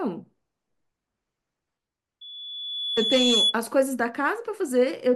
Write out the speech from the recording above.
"Então, eu tenho as coisas da casa pra fazer, eu